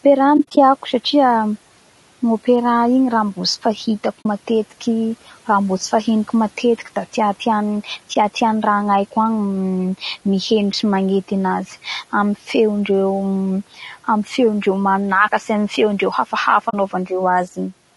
Opera tiako satria opera io raha mno tsy fahitako matetiky raha mbo tsy fahenoko matetiky da tiatiany tiatiany raha agnaiko agny miheno sy magnety anazy amy feo ndreo uhm amy feo ndreo manakatsy amy feo ndreo hafahafa anaovandreo anazy igny